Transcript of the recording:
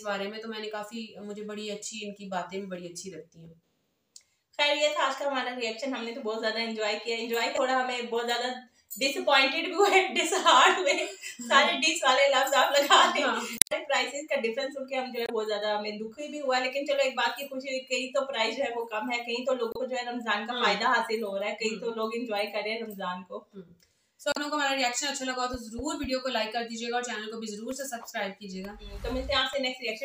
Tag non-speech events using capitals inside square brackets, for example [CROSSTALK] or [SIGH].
बारे में तो मैंने काफ़ी मुझे बड़ी अच्छी इनकी बातें भी बड़ी अच्छी लगती हैं खैर ये था आज का हमारा रिएक्शन हमने तो बहुत ज़्यादा इन्जॉय किया इन्जॉय थोड़ा हमें बहुत ज़्यादा डिसअपॉइंटेड भी हुए डिसहार्ट हुए सारे डिस [LAUGHS] वाले लफ्ज आप लगा रहे हाँ। सारे प्राइसेस का डिफरेंस होकर हम जो बहुत ज्यादा हमें दुखी भी हुआ लेकिन चलो एक बात की खुशी कहीं तो प्राइस जो है वो कम है कहीं तो लोगों को जो है रमजान का हाँ। फायदा हासिल हो रहा है कहीं हाँ। तो लोग इंजॉय कर रहे हैं रमजान को हाँ। सो लोगों को हमारा रिएक्शन अच्छा लगा तो जरूर वीडियो को लाइक कर दीजिएगा और चैनल को भी जरूर से सब्सक्राइब कीजिएगा हम्म, तो मिलते हैं आपसे नेक्स्ट रिएक्शन